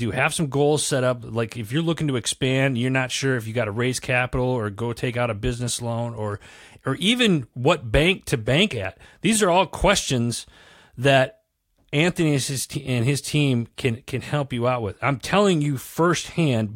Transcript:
do. Have some goals set up. Like if you're looking to expand, you're not sure if you got to raise capital or go take out a business loan or or even what bank to bank at. These are all questions that Anthony and his team can can help you out with. I'm telling you firsthand